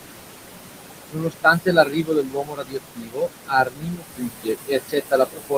Nonostante l'arrivo dell'Uomo Radioattivo, Arnim fugge e accetta la proposta di